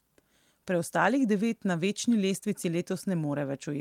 Preostalih devet na večni lestvici letos ne more več